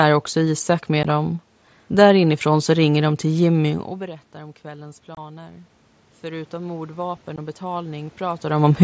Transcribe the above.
är också Isak med dem. Där inifrån så ringer de till Jimmy och berättar om kvällens planer. Förutom mordvapen och betalning pratar de om